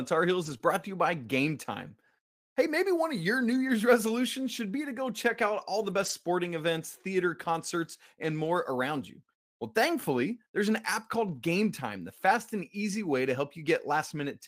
Tar Heels is brought to you by Gametime. Hey, maybe one of your New Year's resolutions should be to go check out all the best sporting events, theater, concerts, and more around you. Well, thankfully, there's an app called Gametime, the fast and easy way to help you get last minute